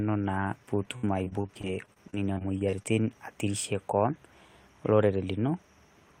ngeno na pitum aibokie nena moyiaritin atirishie kewon olerore lino